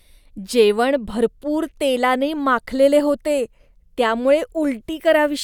जेवण भरपूर तेलाने माखलेले होते, त्यामुळे उलटी करावीशी